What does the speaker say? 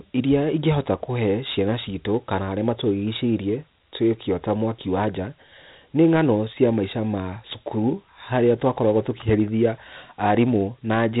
iria ingĩhota kũhe ciana citũ kana arĩa matũrigicĩirie twĩkĩota mwaki wa nja, nĩ ng'ano cia maica cukuru. Harĩa twakoragwo tũkĩherithia arimũ na njĩra